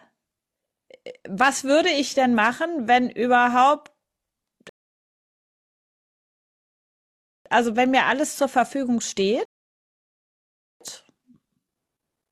was würde ich denn machen, wenn überhaupt also wenn mir alles zur Verfügung steht,